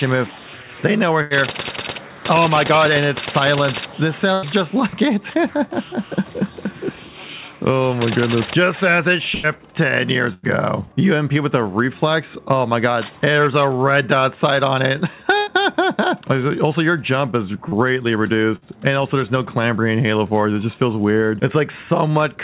move. They know we're here. Oh my god, and it's silenced. This sounds just like it. oh my goodness. Just as it shipped 10 years ago. UMP with a reflex? Oh my god. There's a red dot sight on it. also, your jump is greatly reduced. And also, there's no clambering in Halo 4. It just feels weird. It's like somewhat